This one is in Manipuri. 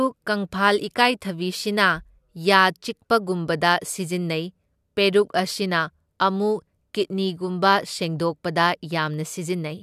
ꯀꯪꯐꯥꯜ ꯏꯀꯥꯏꯊꯕꯤꯁꯤꯅ ꯌꯥ ꯆꯤꯛꯄꯒꯨꯝꯕꯗ ꯁꯤꯖꯤꯟꯅꯩ, ꯄꯦꯔꯨꯛ ꯑꯁꯤꯅ ꯑꯃꯨꯛ ꯀꯤꯠꯅꯤꯒꯨꯝꯕ ꯁꯦꯡꯗꯣꯛꯄꯗ ꯌꯥꯝꯅ ꯁꯤꯖꯤꯟꯅꯩ꯫